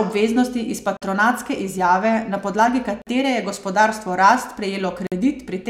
obveznosti iz patronatske izjave, na podlagi katere je Gospodarstvo Rast prejelo kredit pri